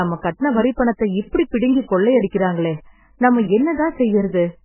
நம்ம கட்டுன வரிப்பணத்த இப்பிடி பிடுங்கி கொள்ளை அடிக்கறாங்களே நம்ம என்னதான் செய்யறது